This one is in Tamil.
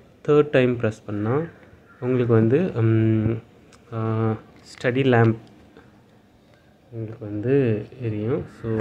தேர்ட் டைம் ப்ரெஸ் பண்ணால் உங்களுக்கு வந்து ஸ்டடி லேம்ப் உங்களுக்கு வந்து எரியும் ஸோ